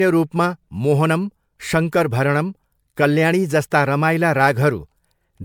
रूपमा, मोहनम, शङ्करभरणम्, कल्याणी जस्ता रमाइला रागहरू